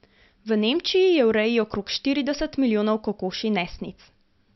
V Nemčiji je v reji okrog štirideset milijonov kokoši nesnic.